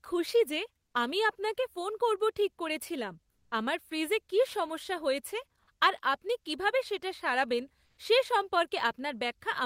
খুশি যে আমি আপনাকে ফোন করব ঠিক করেছিলাম, আমার ফ্রিজে কী সমস্যা হয়েছে আর আপনি কীভাবে সেটা সারাবেন সে সম্পর্কে আপনার ব্যাখ্যা